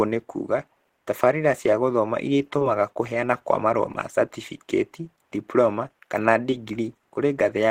nĩ kuuga, tabarĩra cia gũthoma irĩa itũmaga kũheana kwa marũa ma catĩbĩkĩti diploma, kana digirii kũrĩ ngathĩ ya